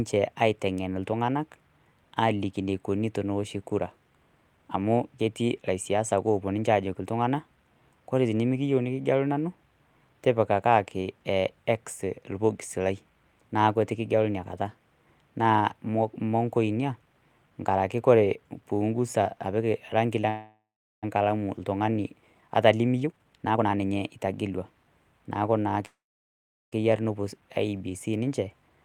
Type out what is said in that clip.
ninche aiteng'en iltung'anak aaliki neikoni teneoshi kura aku ketii ilaisiasak oopuo ajoki kore tenemikiyieu nikigelu nanu tipikakaki X orbox lai naaku etu kigelu inakata naa mongo ina araki ore peeingusa rangi le nkalamu ata limiyieu neeku naa ninye itagelua neeeku na keyiari nepuo IEBC ninche